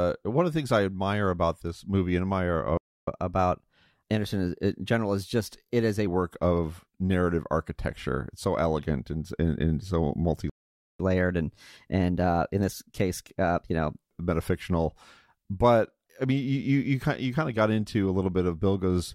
one of the things I admire about this movie and admire about Anderson is, in uh, general is just it is a work of narrative architecture. It's so elegant and and, and so multi layered and and uh, in this case, uh, you know, metafictional. But I mean, you you you kind you kind of got into a little bit of Bilge's